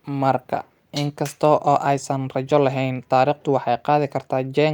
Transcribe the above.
Marka, in kasta oo aysan rajo lahayn, taariikhdu waxay qaadi kartaa Genk